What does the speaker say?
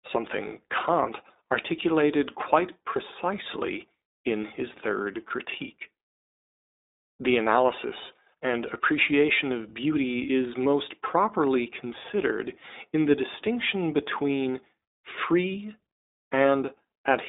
something Kant articulated quite precisely in his third critique. The analysis and appreciation of beauty is most properly considered in the distinction between free and